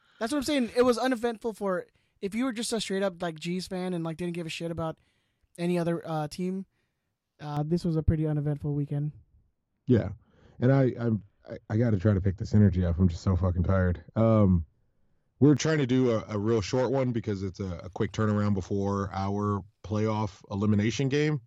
That's what I'm saying. It was uneventful for if you were just a straight up like G's fan and like didn't give a shit about any other uh, team. Uh, this was a pretty uneventful weekend. Yeah, and I I'm I, I got to try to pick this energy up. I'm just so fucking tired. Um, we're trying to do a, a real short one because it's a, a, quick turnaround before our playoff elimination game.